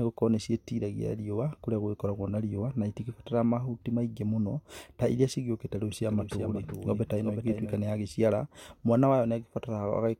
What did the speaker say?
gũkorwo nĩ ciĩtiragia riũa kũrĩa gũgĩkoragwo na riũa. Na itigĩbataraga mahuti maingĩ mũno ta iria cigĩũkĩte rĩu cia matũrĩ. Ng'ombe ta ĩno ĩngĩtuĩka nĩ ya giciara mwana wayo nĩ abataraga agagĩkorwo